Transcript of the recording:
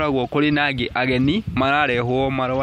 kũrĩ na angĩ ageni, mararehwo